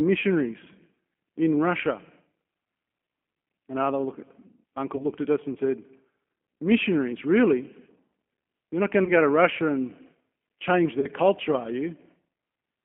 missionaries in Russia. And our look, uncle looked at us and said, Missionaries, really? You're not going go to Russia and change their culture, are you?